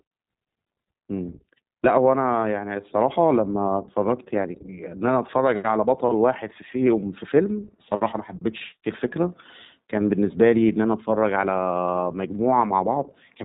مم. لا هو انا يعني الصراحه لما اتفرجت يعني ان انا اتفرج على بطل واحد في فيهم في فيلم الصراحه ما حبيتش الفكره كان بالنسبه لي ان انا اتفرج على مجموعة مع بعض كان